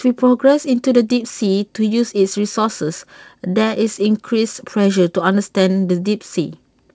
we progress into the deep sea to use its resources there is increased pressure to understand the deep sea